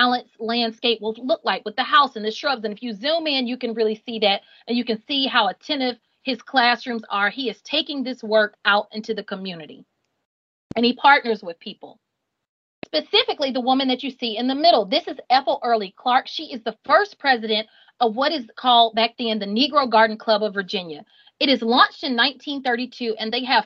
balanced landscape will look like with the house and the shrubs. And if you zoom in, you can really see that and you can see how attentive his classrooms are. He is taking this work out into the community and he partners with people. Specifically, the woman that you see in the middle. This is Ethel Early Clark. She is the first president of what is called back then the Negro Garden Club of Virginia. It is launched in 1932 and they have